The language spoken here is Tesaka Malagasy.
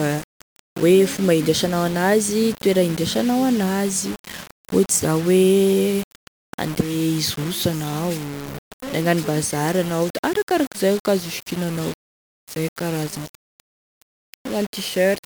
hoe fomba indesanao an'azy toeragny indesanao an'azy, ohatry zao hoe handeha hizoso anao, hagnano bazary anao da arakaraky izay e ankazo isikinanao, zay e karazany, magnano tee-shirt